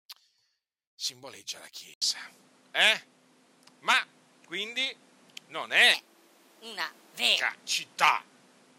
simboleggia la Chiesa. Eh? ma quindi non è una vera città.